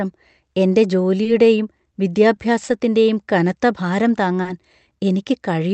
എന്‍റെ ജോലിയുടെയും വിദ്യാഭ്യാസത്തിന്‍റെയും കനത്ത ഭാരം താങ്ങാൻ എനിക്ക് കഴിയുമോ